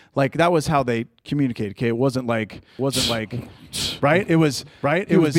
Like that was how they communicated. Okay, it wasn't like, right? It was he was